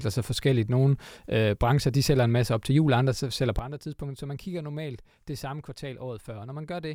sig forskelligt. Nogle øh, brancher, de sælger en masse op til jul, andre sælger på andre tidspunkter, så man kigger normalt det samme kvartal året før. Og når man gør det,